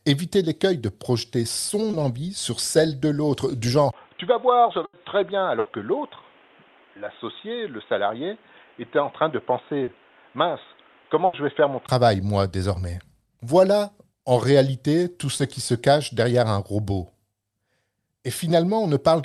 éviter l'écueil de projeter son envie sur celle de l'autre, du genre tu vas voir, ça va être très bien, alors que l'autre, l'associé, le salarié, était en train de penser mince, comment je vais faire mon travail moi désormais Voilà en réalité tout ce qui se cache derrière un robot. Et finalement, on ne parle